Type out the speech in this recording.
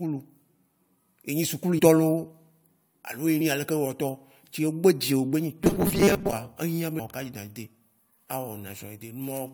egni suluyitɔ alo enuya leke wɔtɔo. Tsi o gbe dzio o gbe nyi togovi ya kpoa, e hiã be nawɔ carte d'identite awɔ nationalite. Numawo